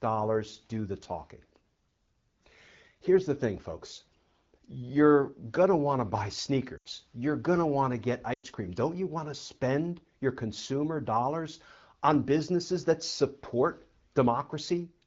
dollars do the talking. Here's the thing, folks. You're going to want to buy sneakers. You're going to want to get ice cream. Don't you want to spend your consumer dollars on businesses that support democracy